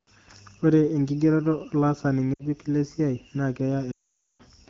Ore enkigeroto olaasani ngejuk lesiai na keya